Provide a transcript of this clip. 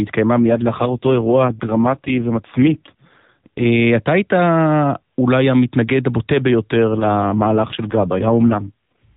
מיד לאחר אותו אירוע דרמטי ומצמית, אה, אתה היית אולי המתנגד הבוטה ביותר למהלך של גבאי, האומנם?